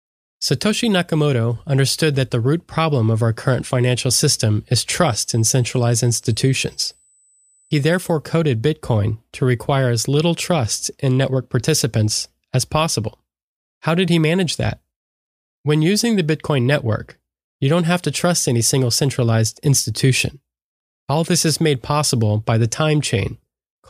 Satoshi Nakamoto understood that the root problem of our current financial system is trust in centralized institutions. He therefore coded Bitcoin to require as little trust in network participants as possible. How did he manage that? When using the Bitcoin network, you don't have to trust any single centralized institution. All this is made possible by the time chain,